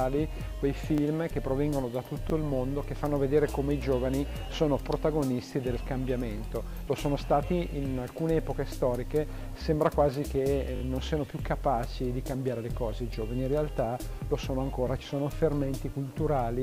quei film che provengono da tutto il mondo, che fanno vedere come i giovani sono protagonisti del cambiamento. Lo sono stati in alcune epoche storiche, sembra quasi che non siano più capaci di cambiare le cose i giovani, in realtà lo sono ancora, ci sono fermenti culturali,